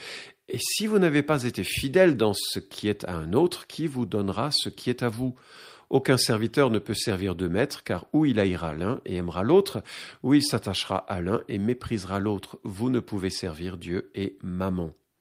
Et si vous n'avez pas été fidèle dans ce qui est à un autre, qui vous donnera ce qui est à vous aucun serviteur ne peut servir de maître, car ou il haïra l'un et aimera l'autre, ou il s'attachera à l'un et méprisera l'autre. Vous ne pouvez servir Dieu et maman.